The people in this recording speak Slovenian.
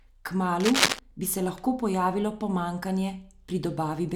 Kmalu bi se lahko pojavilo pomanjkanje pri dobavi